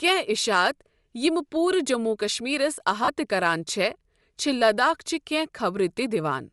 کینہہ اشاعت یمہٕ پوُرٕ جموں و کشمیرس احاطہ کران چھے٘ ، چھِ لداخچہِ كینہہ خبرٕ تہِ دِوان ۔